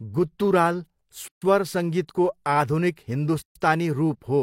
Guttural स्वर सङ्गीतको आधुनिक हिन्दुस्तानी रूप हो।